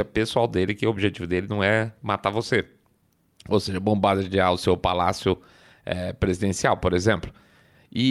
pessoal dele que o objetivo dele não é matar você. Ou seja, bombardear o seu palácio é, presidencial, por exemplo.